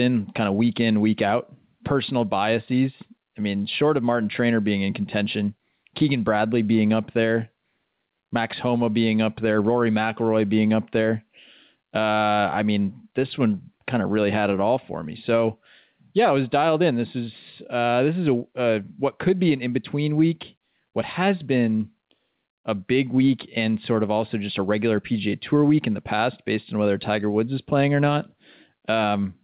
in, kind of week in, week out, personal biases. I mean, short of Martin Trainer being in contention, Keegan Bradley being up there, Max Homa being up there, Rory McIlroy being up there. Uh, I mean, this one kind of really had it all for me. So yeah, I was dialed in. This was uh, this is a uh, what could be an in between week, what has been a big week and sort of also just a regular PGA Tour week in the past, based on whether Tiger Woods is playing or not. Um,